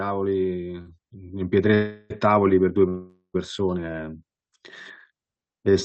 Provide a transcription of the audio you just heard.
tavoli, riempi tre tavoli per due persone è